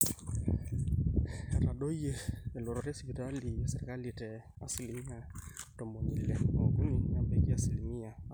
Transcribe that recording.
etadoyie elototo esipitali esirkari te asilimia ntomoni ile ookuni nebaiki asilimia